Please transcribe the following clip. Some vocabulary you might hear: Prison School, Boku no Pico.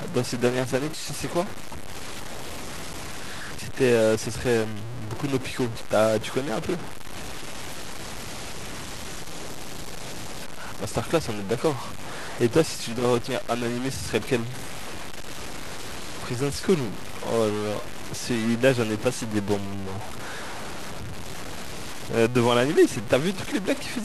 dans ces dernières années, tu sais, c'est quoi? C'était, euh, ce serait euh, Boku no Pico. T'as- tu connais un peu? Masterclass, on est d'accord. Et toi, si tu dois retenir un anime, ce serait lequel? Prison School. Oh là là. Celui-là, j'en ai passé des bons moments. euh, devant l'animé, c'est t'as vu toutes les blagues qu'il